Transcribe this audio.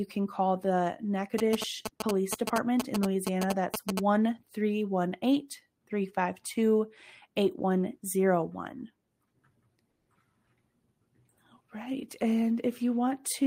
can call the Natchitoches Police Department in Louisiana. That's 1318 352 8101. Right. And if you want